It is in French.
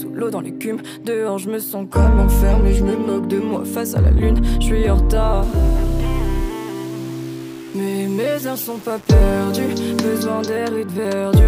sous l'eau dans l'écume. Dehors, je me sens comme enfermé. Je me moque de moi face à la lune. Je suis en retard. Mais mes heures sont pas perdus, besoin d'air et de verdure.